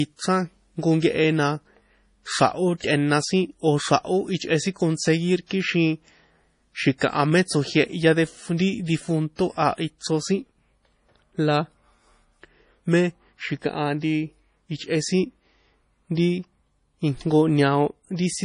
jichrán jnko nkehe na xra̱hó tꞌena sin o̱ xra̱hó ichꞌe sin conseguir kixin xi̱kaha mé tso̱jie̱ def ri difunto a ichro sin la mé xi̱kaha nti ichꞌe sin nti ijnko ñao ri sin